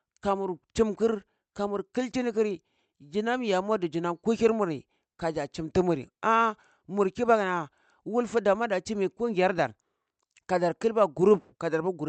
kamur chimkir, kamur kikini kiri, jinam ye madu jinam kuhir muri kaja chimtunuri, ah! Mur kibaku wulfu damua da chimi kungiyardar kadar kilba group kada bui